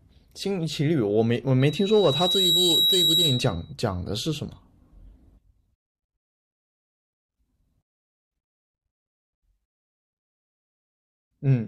《星奇旅》我没我没听说过，它这一部这一部电影讲讲的是什么？嗯，